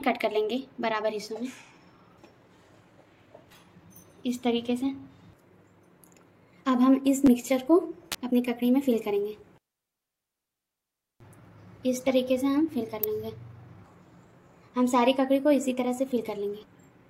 cut कर लेंगे बराबर हिस्सों में इस तरीके से अब हम इस मिक्सचर को अपनी ककड़ी में फिल करेंगे इस तरीके से हम फिल कर लेंगे हम सारी ककड़ी को इसी तरह से फिल कर लेंगे